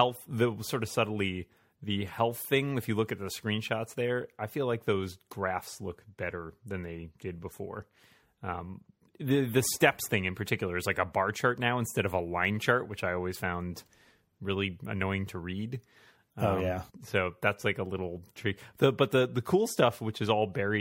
health, the sort of subtly the health thing, if you look at the screenshots there, I feel like those graphs look better than they did before. Um, the the steps thing in particular is like a bar chart now instead of a line chart, which I always found really annoying to read. Oh yeah. Um, so that's like a little trick. The but the the cool stuff, which is all buried